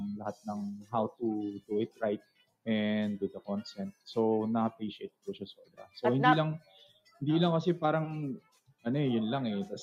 lahat ng how to do it right and do the consent. So, na-appreciate ko siya sobra. So, At hindi na- lang hindi lang kasi parang ano eh, yun lang eh. Tapos